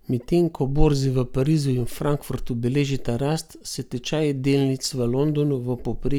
Medtem ko borzi v Parizu in Frankfurtu beležita rast, se tečaji delnic v Londonu v povprečju